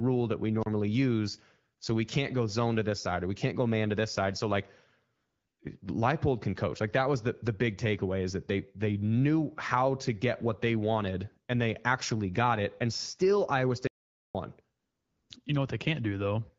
rule that we normally use. So we can't go zone to this side or we can't go man to this side. So like Leipold can coach. Like that was the the big takeaway is that they they knew how to get what they wanted and they actually got it. And still Iowa State won. You know what they can't do though?